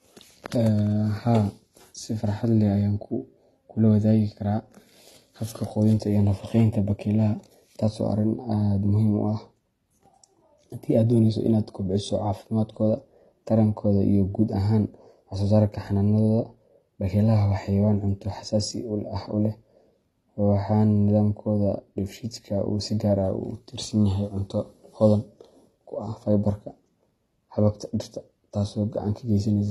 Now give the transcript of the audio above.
Haa, si farxad leh ayaan kuu la wadaagi karaa habka quudinta iyo nafaqeynta bakeylaha, taasoo ah arrin aad muhiim u ah haddii aad dooneyso inaad kobciso caafimaadkooda, tarankooda, iyo guud ahaan wax-soo-saarka xanaanadooda. Bakeylaha waa xayawaan cunto xasaasi ah u leh, waxaana nidaamkooda dheefshiidka uu si gaar ah ugu tiirsan yahay cunto hodan ku ah fiber-ka xabagta dhirta, taasoo gacan ka geysaneysa